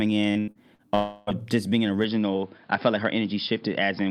in just being an original, I felt like her energy shifted as in when